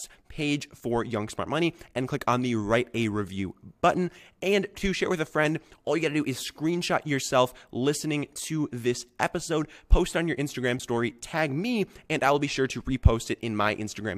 page for Young Smart Money and click on the Write a Review button. And to share with a friend, all you got to do is screenshot yourself listening to this episode, post on your Instagram story, tag me, and I will be sure to repost it in my Instagram